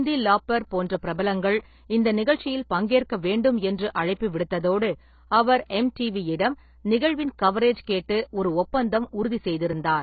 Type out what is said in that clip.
லாப்பர் போன்ற பிரபலங்கள் இந்த நிகழ்ச்சியில் பங்கேற்க வேண்டும் என்று அழைப்பு விடுத்ததோடு அவர் எம்.டி.வி.-இடம் நிகழ்வின் கவரேஜ் கேட்டு ஒரு ஒப்பந்தம் உறுதி செய்திருந்தார்.